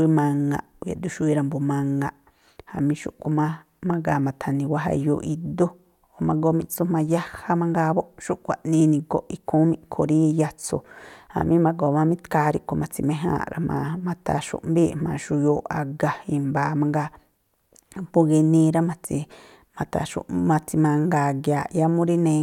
maŋa̱ꞌ, o̱ yaꞌduun xúwíꞌ ra̱mbu̱ maŋa̱ꞌ, jamí xúꞌkhui̱ má mangaa ma̱tha̱ni̱ wáa̱ jayuuꞌ idú, o̱ ma̱goo mi̱tsu jma̱a yaja mangaa buꞌ. Xúꞌkhui̱ jaꞌnii ini̱gu̱ꞌ ikhúún mi̱ꞌkhu rí yatsu̱, jamí ma̱goo má ikhaa ríꞌkhui̱ ma̱tsi̱méjáanꞌla jma̱a, ma̱tha̱xu̱ꞌmbíi̱ꞌ jma̱a xuyuuꞌ a̱ga, i̱mba̱a̱ mangaa. Po gi̱nii rá, ma̱tsi̱ ma̱tsi̱mangaa a̱giaaꞌ, yáá mú rí